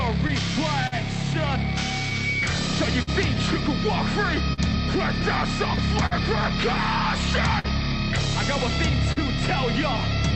your reflection So you think you can walk free without some repercussion I got one thing to tell